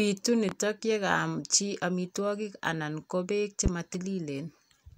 Bitu nitok yekaam chi amitwogik anan ko beek chematilileen